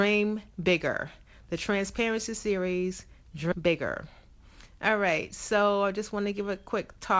dream bigger. The transparency series, dream bigger. All right. So I just want to give a quick talk